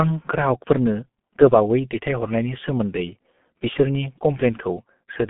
आं ग्राहकफोरनो गोबावै दैथायहरनायनि सोमोन्दै बिसोरनि कमप्लेनखौ